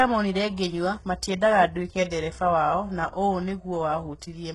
monire ngĩnyua, matiendaga nduĩke ndereba wao na ũũ nĩguo wahutirie